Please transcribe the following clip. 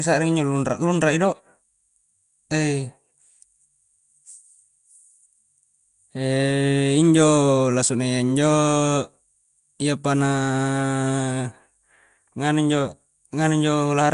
sa'ring injo lunra-lunra i do injo lasuna iya injo iyapa na nganu injo-nganu injo lahara